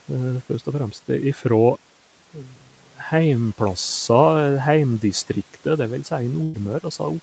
Først og fremst ifra heimplasser, heimdistriktet, det vil si Nordmøre, oss har